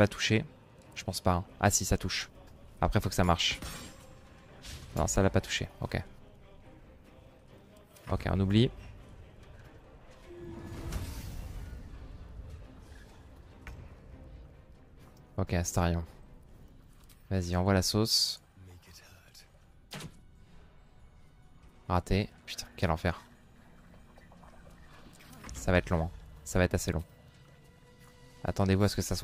va toucher. Je pense pas. Hein. Ah si, ça touche. Après, faut que ça marche. Non, ça l'a pas touché. Ok. Ok, on oublie. Ok, Astarion. Vas-y, envoie la sauce. Raté. Putain, quel enfer. Ça va être long. Hein. Ça va être assez long. Attendez-vous à ce que ça soit